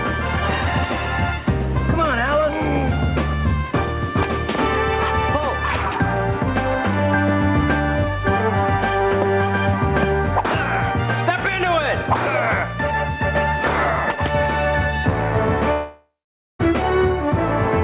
Come on, Alice. Step into it!